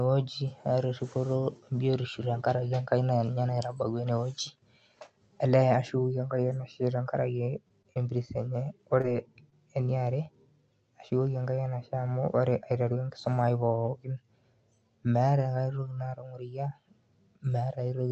wueji aaata eripoto e biotisho tenkaraki Enki naa ninye naitabawua ene wueji, olee ashukoki Enkai enashe tenkaraki empiris, ore eniare ashukoki Enkai enashe amu ore aiteru enkisuma ai pookin meeta ae toki naatangorikia, meeta aitoki